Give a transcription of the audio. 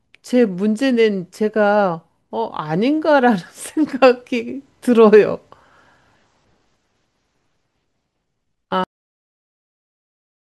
제 문제는 제가 어, 아닌가라는 생각이 들어요.